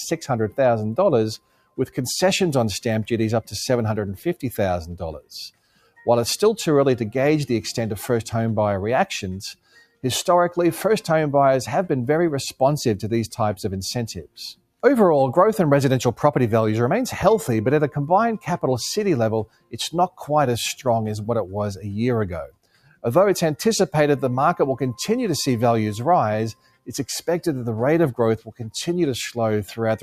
$600,000, with concessions on stamp duties up to $750,000. While it's still too early to gauge the extent of first home buyer reactions, historically, first home buyers have been very responsive to these types of incentives. Overall, growth in residential property values remains healthy, but at a combined capital city level, it's not quite as strong as what it was a year ago. Although it's anticipated the market will continue to see values rise, it's expected that the rate of growth will continue to slow throughout the